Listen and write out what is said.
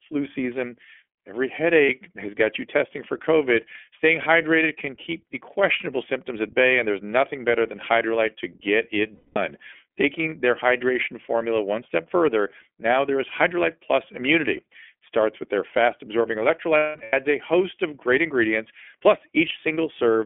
flu season. Every headache has got you testing for COVID. Staying hydrated can keep the questionable symptoms at bay, and there's nothing better than Hydralyte to get it done. Taking their hydration formula one step further, now there is Hydralyte Plus Immunity. It starts with their fast absorbing electrolytes and adds a host of great ingredients. Plus, each single serve,